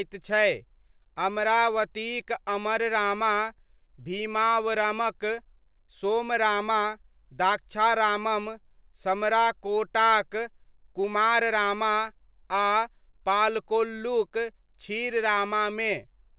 छै, अमरावतीक अमररामा, भीमावरमक सोमरामा, द्राक्षारामम, समराकोटाक कुमाररामा आ पालकोल्लूक क्षीररामामे।